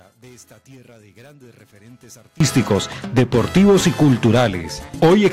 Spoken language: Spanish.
de esta tierra de grandes referentes artísticos, deportivos y culturales. Hoy